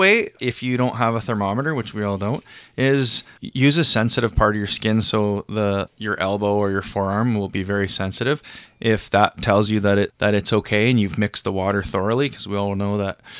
way, if you don't have a thermometer, which we all don't, is use a sensitive part of your skin so the your elbow or your forearm will be very sensitive. If that tells you that it that it's okay and you've mixed the water thoroughly, because we all know that